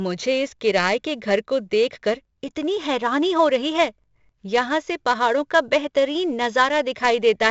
मुझे इस किराये के घर को देखकर इतनी हैरानी हो रही है। यहाँ से पहाड़ों का बेहतरीन नज़ारा दिखाई देता